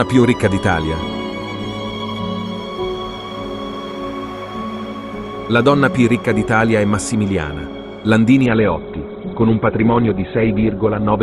più ricca d'Italia? La donna più ricca d'Italia è Massimiliana, Landini Aleotti, con un patrimonio di 6,9